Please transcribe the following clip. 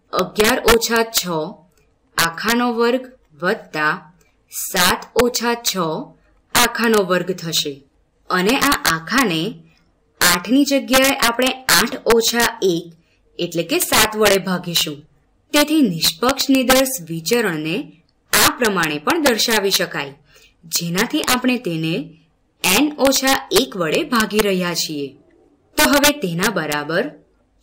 અગિયાર ઓછા છ આખાનો વર્ગ વત્તા સાત ઓછા છ આખાનો વર્ગ થશે અને આ આખાને આઠની જગ્યાએ આપણે આઠ ઓછા એક એટલે કે સાત વડે ભાગીશું તેથી નિષ્પક્ષ નિદર્શ વિચરણને આ પ્રમાણે પણ દર્શાવી શકાય જેનાથી આપણે તેને એન ઓછા એક વડે ભાગી રહ્યા છીએ તો હવે તેના બરાબર